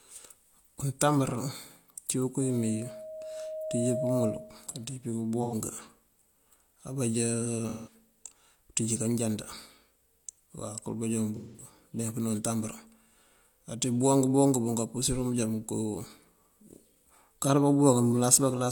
Untambur ací unko uwí mee kënţíj pëmul kënţíj buwaŋ. Abanjá kënţíj kanjand kowí banjee buleempëna untambur. Ací buwaŋ buwunk kampurësir bunjá unkaţ bá buwang mëlas bá këlas